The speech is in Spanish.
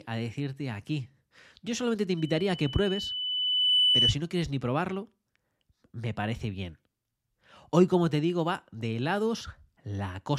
a decirte aquí. Yo solamente te invitaría a que pruebes, pero si no quieres ni probarlo, me parece bien. Hoy, como te digo, va de helados la